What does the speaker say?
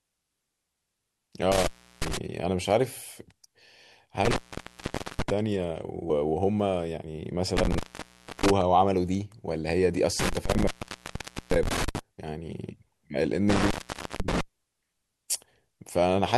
اه انا مش عارف هل تانية و- وهم يعني مثلا وعملوا دي ولا هي دي اصل يعني الاندنج فانا